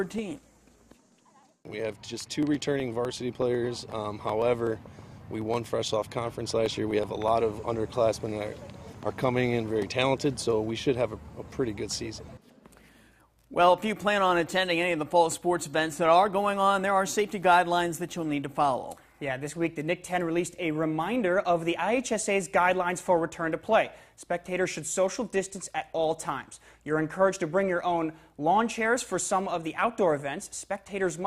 team. We have just two returning varsity players. Um, however, we won fresh off conference last year. We have a lot of underclassmen that are, are coming in very talented, so we should have a, a pretty good season. Well, if you plan on attending any of the fall sports events that are going on, there are safety guidelines that you'll need to follow. Yeah, this week the NIC 10 released a reminder of the IHSA's guidelines for return to play. Spectators should social distance at all times. You're encouraged to bring your own lawn chairs for some of the outdoor events. Spectators